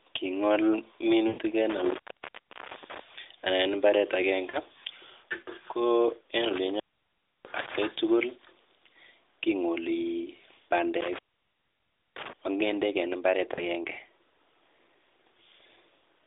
King'ole minutik en imbaret agenge achek keng'ole bandel ak ng'endek en mbaret agenge